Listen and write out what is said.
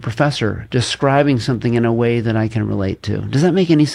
professor describing something in a way that I can relate to. Does that make any